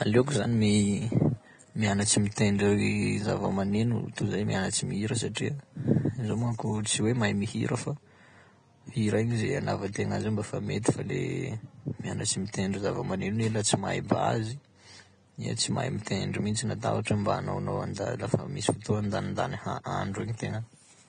Aleoko zany mi- mianatsy mitendry zava-maneno toy zay mianatsy mihira satria zaho manko tsy hoe mahay mihira fa hira igny zay anavan-tegna azy eo mba fa mety, fa le mianatsy mitendry zava-maneno iha laha tsy mahay base, iha tsy mahay mitendry mihitsy nata ohatry hoe mba hanaonao anday lafa misy fotoa andanindany ha- andro igny tena.